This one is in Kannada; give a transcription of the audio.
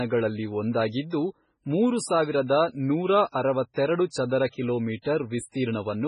ಒಂದಾಗಿದ್ದು, ಮೂರು ಸಾವಿರದ ನೂರಾ ಅರವತ್ತೆರೆಡು ಚದರ ಕಿಲೋಮೀಟರ್ ವಿಸ್ತೀರ್ಣವನ್ನು